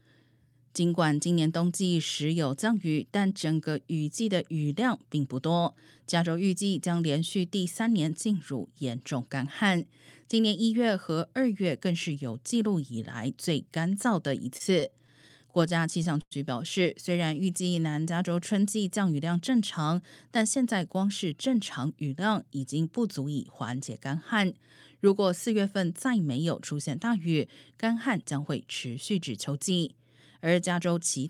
尽管今年冬季时有降雨，但整个雨季的雨量并不多。加州预计将连续第三年进入严重干旱，今年一月和二月更是有记录以来最干燥的一次。国家气象局表示，虽然预计南加州春季降雨量正常，但现在光是正常雨量已经不足以缓解干旱。如果四月份再没有出现大雨，干旱将会持续至秋季。而加州其